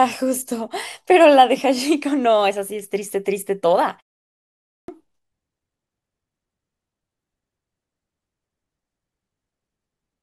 justo. Pero la de Hashiko no, esa sí es triste, triste toda.